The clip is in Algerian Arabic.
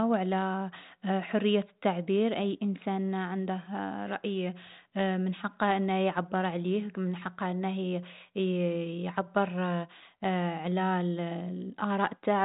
و على حريّة التعبير. أي انسان عنده رأي من حقه أنه يعبّر عليه، من حقّه أنّه يـ يعبّر على الـ الآراء نتاعه